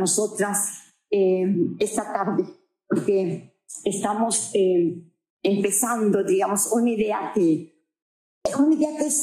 nosotras, eh, esta tarde, porque estamos eh, empezando, digamos, una idea que, una idea que es